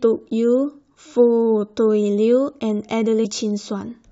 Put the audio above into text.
Tuck Yew Foo Tui Liew and Adelene Chin Suan